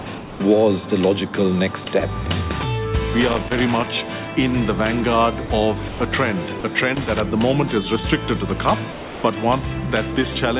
was the logical next step. We are very much in the vanguard of a trend, a trend that at the moment is restricted to the cup, but one that this challenge